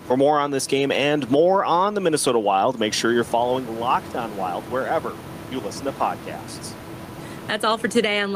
For more on this game and more on the Minnesota Wild, make sure you're following Locked On Wild wherever you listen to podcasts. That's all for today on